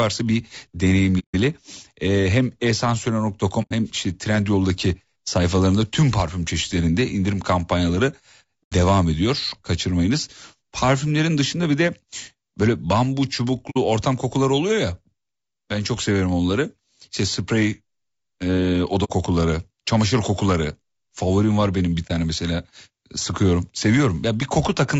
varsa bir deneyimlemeli. E, hem e-sansiro.com hem işte Trendyol'daki sayfalarında tüm parfüm çeşitlerinde indirim kampanyaları devam ediyor. Kaçırmayınız. Parfümlerin dışında bir de böyle bambu çubuklu ortam kokuları oluyor ya. Ben çok severim onları. İşte sprey e, oda kokuları, çamaşır kokuları. Favorim var benim bir tane mesela sıkıyorum. Seviyorum. Ya bir koku takıntım